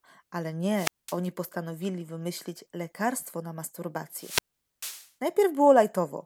Ale nie, oni postanowili wymyślić lekarstwo na masturbację. Najpierw było lajtowo.